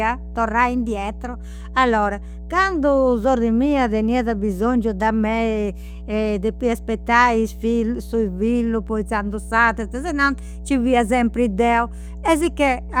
torrai indietro. Allora, candu sorri mia teniat abisongiu de mei depiat aspetai su fillu, poi inzandus s'aturu e tesinanta, nci fia sempri deu e sicchè,